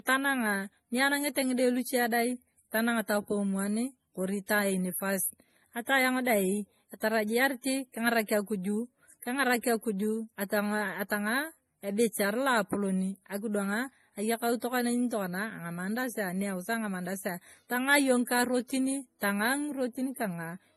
kitanang’a nianang’ete ng’ide luche dai, kitanang ta pomo oni ori ta university ata ayong’o aai etarajiarit keng’araki akuju keng’araki akuju atang’aa ebirehar loapoloni akidwang ayakau nitokona ang’amandazia, niewusaya ayong ng’amandazia tang’aa yong ng’ika rotini, tang’aa ng’irotin kang’aa